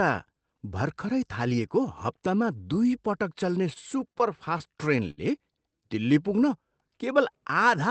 भर्खरै थालिएको हप्तामा दुईपटक चल्ने सुपरफास्ट ट्रेनले दिल्ली पुग्न केवल आधा